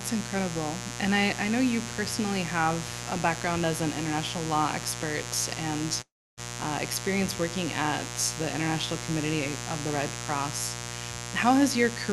incredible. And I, I know you personally have a background as an international law expert and uh, experience working at the International Committee of the Red Cross. How has your